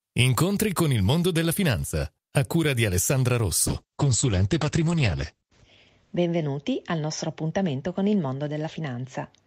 Incontri con il mondo della finanza, a cura di Alessandra Rosso, consulente patrimoniale. Benvenuti al nostro appuntamento con il mondo della finanza.